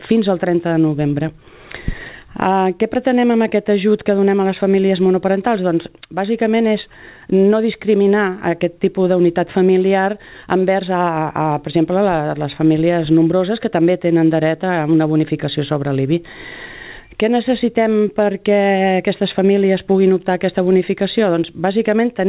fins al 30 de novembre. Uh, què pretenem amb aquest ajut que donem a les famílies monoparentals? Doncs bàsicament és no discriminar aquest tipus d'unitat familiar envers, a, a, per exemple, la, les famílies nombroses que també tenen dret a una bonificació sobre l'IBI. Què necessitem perquè aquestes famílies puguin optar a aquesta bonificació? Doncs bàsicament